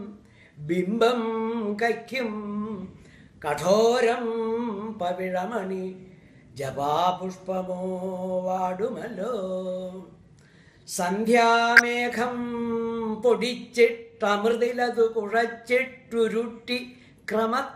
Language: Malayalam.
ബിംബം കയ്ക്കും കഠോരം പവിഴമണി ജപാപുഷ്പമോ വാടുമല്ലോ സന്ധ്യാമേഘം പൊടിച്ചിട്ടമൃതിലതു കുഴച്ചിട്ടുരുട്ടി